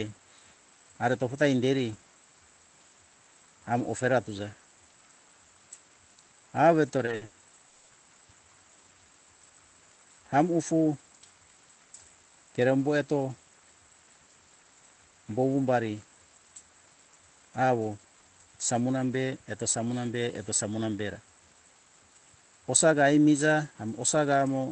ara toputa inderi amo ofera tuza awetore ambufu kerembo eto bowu bari awo samona be eto samona be eto samona bera osaga aimiza amo osaga amo